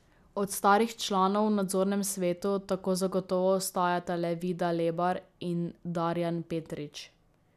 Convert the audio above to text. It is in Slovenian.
Od starih članov v nadzornem svetu tako zagotovo ostajata le Vida Lebar in Darjan Petrič.